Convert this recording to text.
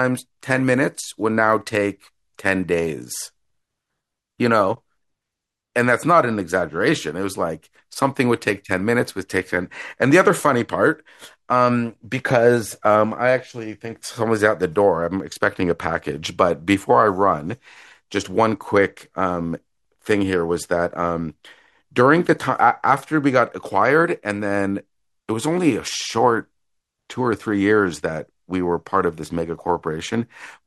10 minutes would now take 10 days, you know? And that's not an exaggeration. It was like something would take 10 minutes, would take 10. And the other funny part, um, because um, I actually think someone's out the door. I'm expecting a package, but before I run, just one quick um, thing here was that um, during the time after we got acquired, and then it was only a short two or three years that we were part of this mega corporation.